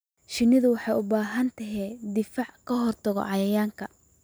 Shinnidu waxay u baahan tahay difaac ka hortagga cayayaanka.